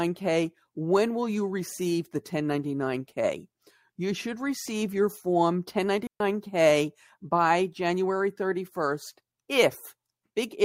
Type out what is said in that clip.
when will you receive the 1099K? You should receive your form 1099K by January 31st if, big